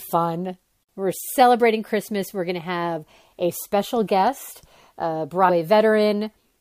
fun. We're celebrating Christmas. We're going to have a special guest, a Broadway veteran,